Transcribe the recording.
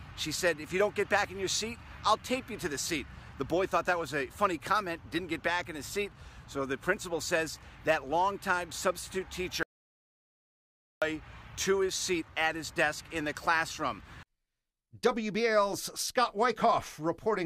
She said, if you don't get back in your seat, I'll tape you to the seat. The boy thought that was a funny comment, didn't get back in his seat. So the principal says that longtime substitute teacher boy to his seat at his desk in the classroom. WBAL's Scott Wyckoff reporting